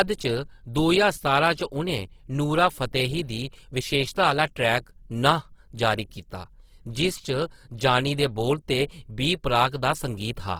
इच दो ज्हार सतारां च उʼनें नूरा फ़तेही दी विशेशता आह्‌‌‌ला ट्रैक 'नाह' जारी कीता, जिस च जानी दे बोल ते बी प्राक दा संगीत हा।